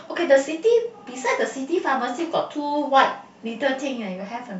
okay the city beside the city pharmacy got two white little thing you have or